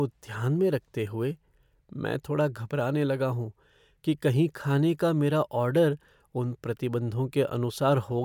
को ध्यान में रखते हुए, मैं थोड़ा घबराने लगा हूँ कि कहीं खाने का मेरा ऑर्डर उन प्रतिबंधों के अनुसार